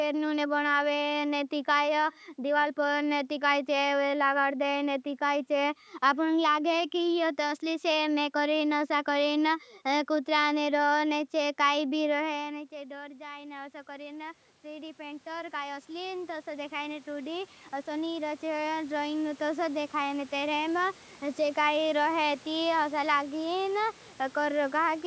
ने बनावे ने ती काई दिवाल पर ने ती काई चे लागर दे ने। ती काई चे आपनों लागे। कि यो तो असली सेर ने करेन असा करेन कुट्राने रहे चे। काई बी रहे ने चे डोर जायेन। असा करेन थ्रीडी पेंटर काई असली ने तो असा देखायेन टूड़ी असा नीर चे ड्रोइंग ने तो असा देखायेन। तेरें चे काई रहे। ती असा लागेन कर कहा